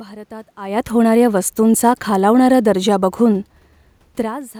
भारतात आयात होणाऱ्या वस्तूंचा खालावणारा दर्जा बघून त्रास